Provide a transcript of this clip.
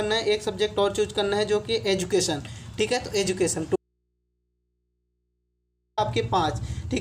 करना है एक सब्जेक्ट और चूज करना है जो कि एजुकेशन ठीक है तो एजुकेशन आपके पाँच ठीक